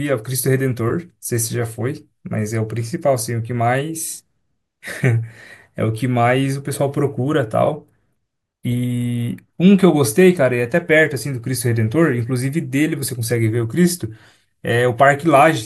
vi é o Cristo Redentor. Não sei se já foi, mas é o principal, assim, o que mais... É o que mais o pessoal procura, tal. E um que eu gostei, cara, é até perto assim do Cristo Redentor, inclusive dele você consegue ver o Cristo, é o Parque Lages,